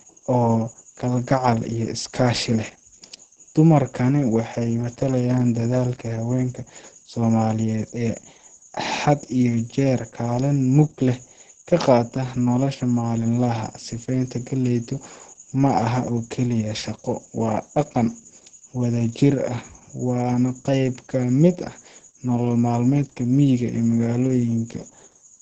oo kalgacal iyo iskaashi leeh. dumarkaana waxey matalaayan dadaalka hawenkaa somaliyeed ee haad iyo jeer kaliin muug leeh kaa qaata noloshaa maalin lahaa. siifeynta galeydaa maa aaha oo kaliiya shaaqo waa dhaaqan wadaa jiir aah waana qeyb kamiid aah nolol maal meedka miyigaa ee magalooyiinka.